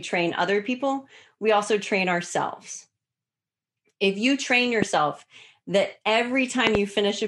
train other people, we also train ourselves. If you train yourself that every time you finish a